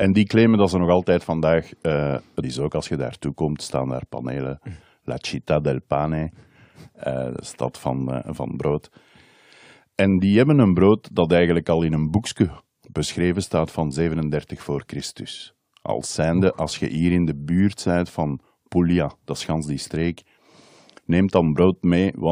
En die claimen dat ze nog altijd vandaag eh, het is ook, als je daartoe komt, staan daar panelen. La Città del Pane, eh, stad van, eh, van brood. En die hebben een brood dat eigenlijk al in een boekje beschreven staat van 37 voor Christus. Als zijnde, als je hier in de buurt bent van Puglia, dat is gans die streek. Neem dan brood mee, want